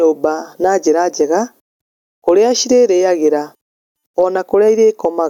tũnyũmba na njĩra njega kũrĩa cirariagĩra ona kũrĩa ĩrĩkomaga,